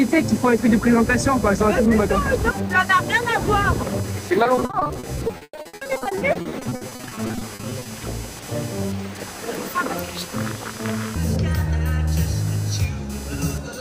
qui font les trucs de présentation, quoi. Ça va tout moi, Ça n'a rien à voir. c'est mal au bras, hein. Ouais, mais pas le